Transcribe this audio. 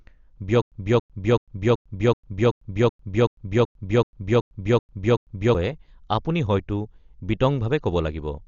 ব্যক্তিজনে বিষয়ে আপুনি হয়তো বিতংভাৱে ক’ব লাগিব।